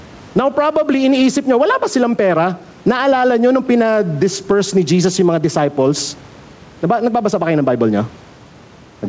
now probably iniisip nyo, wala pa silang pera? Naalala niyo nung pina-disperse ni Jesus yung mga disciples? Nagbabasa pa kayo ng Bible niyo?